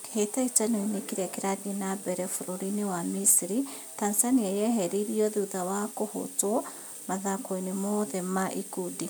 Kĩhĩtahĩtanoinĩ kĩrĩa kĩrathiĩ na mbere bũrũrinĩ wa Misiri, Tanzania yeheririo thutha wa kũhotwo mathakoinĩ mothe ma ikundi.